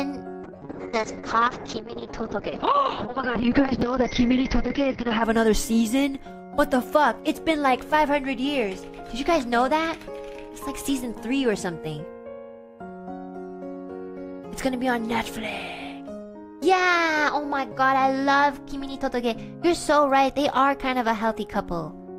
Ken, says cough Kimi ni Todoke. oh my god, you guys know that Kimi ni Todoke is gonna have another season? What the fuck? It's been like 500 years. Did you guys know that? It's like season 3 or something. It's gonna be on Netflix. Yeah! Oh my god, I love Kimi ni Todoke. You're so right. They are kind of a healthy couple.